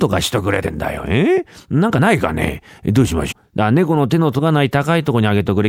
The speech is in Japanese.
とかしてくれってんだよえなんかないかねどうしましうだ猫の手の届かない高いとこにあげとくれ